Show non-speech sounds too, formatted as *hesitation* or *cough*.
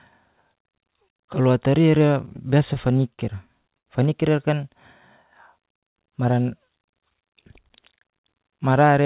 Kalo atari i'ra biasa faniki'ra, faniki'ra kan *hesitation* marar